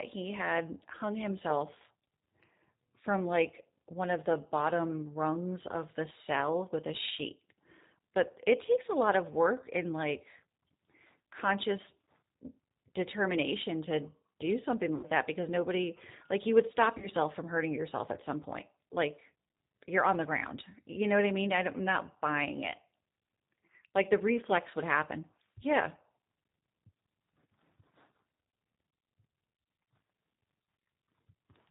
he had hung himself from like one of the bottom rungs of the cell with a sheet. But it takes a lot of work and like conscious determination to do something that because nobody like you would stop yourself from hurting yourself at some point like you're on the ground you know what i mean I am not buying it like the reflex would happen yeah